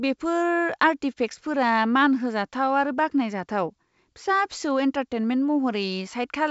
बेफोर आर्टिफेक्सफोरा मान होजाथाव आरो बाख्नायजाथाव, फिसा फिसौ एन्टारटेनमेन्ट महरै साइड